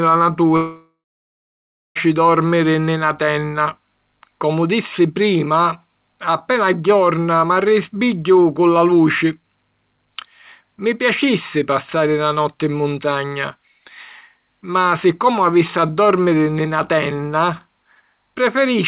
la natura piaci dòrmiri nni na tenna. Comu dissi prima, appena agghiorna m'arrisbigghiu cu la luci. Mi piacissi passari na notti 'n muntagna ma, si comu avissi a dòrmiri nni na tenna, preferisciu